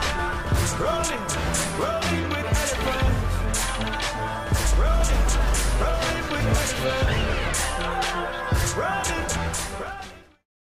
Rolling.